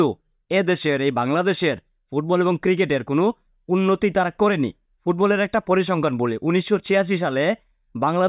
এ দেশের এই বাংলাদেশের ফুটবল এবং ক্রিকেটের কোনো উন্নতি তারা করেনি ফুটবলের একটা পরিসংখ্যান বলি উনিশশো সালে বাংলাদেশ